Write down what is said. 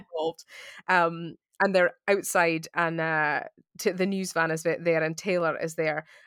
involved. Um, and they're outside and uh, the news van is there and taylor is there